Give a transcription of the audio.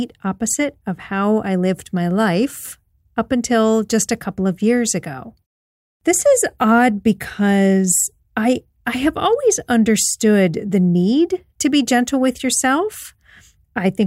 opposite of how I lived my life up until just a couple of years ago. This is odd because I I have always understood the need to be gentle with yourself. I think